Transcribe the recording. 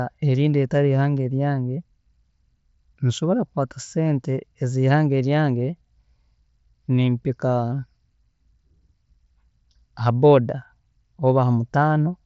erindi eritari ihanga eryange, nsobola kukwaata sente eziihanga eryange nimpika ha boarder oba hamutaano,